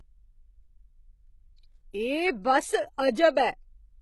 एह् बस अजब ऐ!